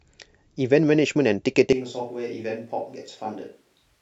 event management and ticketing software event pop gets funded